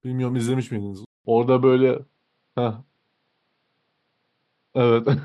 Bilmiyorum izlemiş miydiniz? Orada böyle Heh, evet.